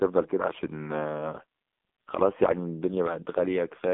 تفضل كده عشان آه، خلاص يعني الدنيا بقت غاليه كفايه